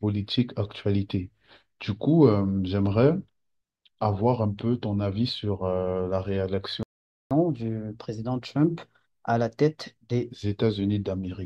politique actualité. Du coup, euh, j'aimerais avoir un peu ton avis sur euh, la réélection du président Trump à la tête des États-Unis d'Amérique.